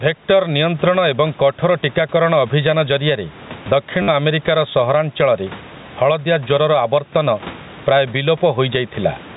vector ନିୟନ୍ତ୍ରଣ ଏବଂ କଠୋର ଟୀକାକରଣ ଅଭିଯାନ ଜରିଆରେ ଦକ୍ଷିଣ ଆମେରିକାର ସହରାଞ୍ଚଳରେ ହଳଦିଆ ଜ୍ୱରର ଆବର୍ତ୍ତନ ପ୍ରାୟ ବିଲୋପ ହୋଇଯାଇଥିଲା